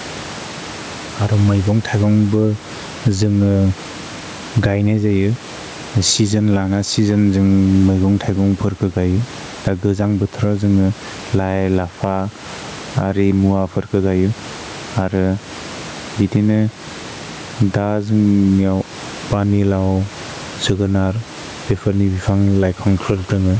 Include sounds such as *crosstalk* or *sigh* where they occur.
अर् मैबोन्ग्तैगोन्ग्ब जुन्ग् *hesitation* गैने जेयो। सिजन् लन्ग, सिजन् जुन्ग् मैबोन्ग्तैगोन्ग् फ्र्क गैयो। अ गजन्ग्ब त्र जुन्ग् लै, लफ, अरे मुअ फ्र्क गैयो। अर् बितेने, न्द *hesitation* जुन्ग् न्गौपनि लौ सोगनर्, बिफनि बिफन्ग्लैफन्ग्दुन्ग।